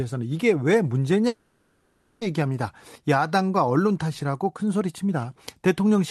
정부에서는 이게 왜 문제냐? 얘기합니다. 야당과 언론 탓이라고 큰 소리 칩니다. 대통령실